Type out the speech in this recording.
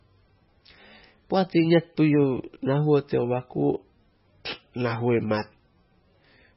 Poat i nget puyuh na huo to baku, na huo i mat.